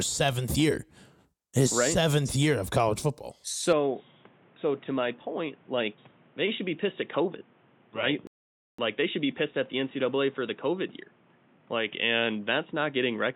his seventh year, his right? seventh year of college football. So, so to my point, like they should be pissed at COVID, right? right? Like they should be pissed at the NCAA for the COVID year like, and that's not getting